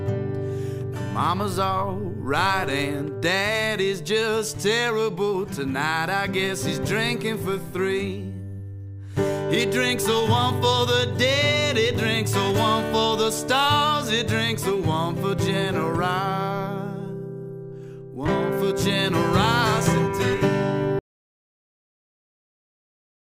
mama's alright and dad is just terrible. Tonight I guess he's drinking for three. He drinks a one for the dead, he drinks a one for the stars, he drinks a one for generosity.